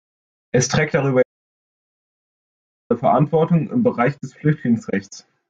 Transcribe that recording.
Es trägt darüber Verantwortung im Bereich des Flüchtlingsrechts.